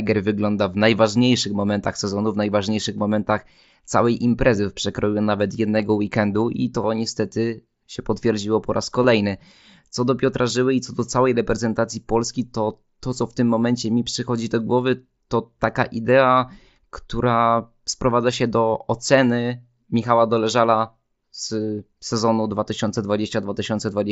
Geiger wygląda w najważniejszych momentach sezonu, w najważniejszych momentach całej imprezy, w przekroju nawet jednego weekendu i to niestety się potwierdziło po raz kolejny. Co do Piotra Żyły i co do całej reprezentacji Polski, to to, co w tym momencie mi przychodzi do głowy, to taka idea, która sprowadza się do oceny Michała Doleżala z sezonu 2020-2021.